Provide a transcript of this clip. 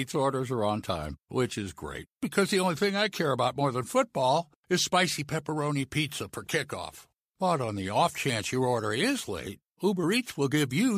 Eats orders are on time, which is great because the only thing I care about more than football is spicy pepperoni pizza for kickoff. But on the off chance your order is late, Uber Eats will give you